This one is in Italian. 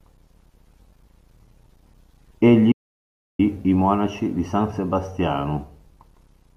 Egli i Monaci di San Sebastiano.